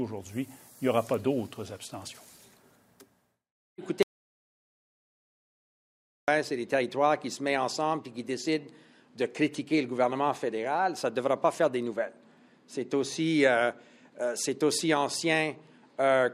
aujourd'hui, il n'y aura pas d'autres abstentions. Écoutez, provinces et des territoires qui se mettent ensemble et qui décident de critiquer le gouvernement fédéral, ça ne devra pas faire des nouvelles. C'est aussi, euh, euh, c'est aussi ancien euh,